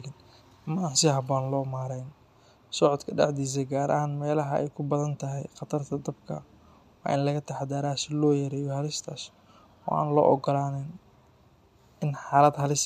ama aan si habboon loo maareyn. Socodka dhexdiisa, gaar ahaan meelaha ay ku badan tahay khatarta dabka, waa in laga taxadaraa si loo yareeyo halistaas oo aan loo ogolaanin in xaalad halis